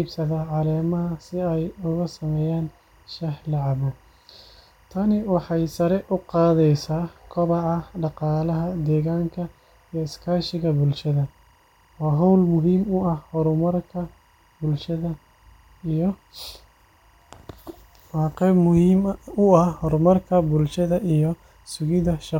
ah, tani waxee sari u qadheysa qobciga bulshaada,